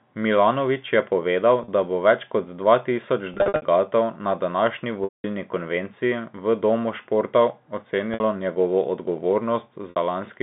Milanović je povedal, da bo več kot dva tisoč delegatov na današnji volilni konvenciji v Domu športov ocenilo njegovo odgovornost za lanski